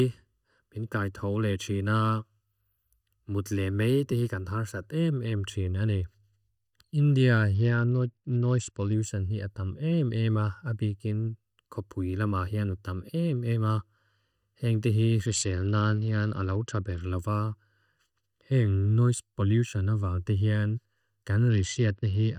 Bin káithóulé trí na. Mutlé méi te hí kantharsát eem eem trí náni. Índia hiyá nois poliusan hiyá tam eem eem a. A bíkin khopu'i lamá hiyá nu tam eem eem a. Heng te hí xusélnán hiyán alá utáperlává. Heng nois poliusan avál te hiyán, kanurísíatni hí